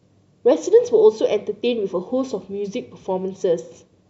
residents were also entertained with a host of music performances